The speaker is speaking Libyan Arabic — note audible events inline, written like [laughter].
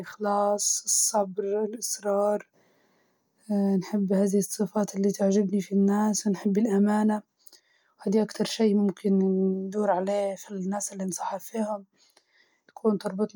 الشخص يكون صريح ومخلص في تعامله مع الناس يكون عنده قيمة كبيرة عندي، بس [hesitation] نحس الإيجابية والمثابرة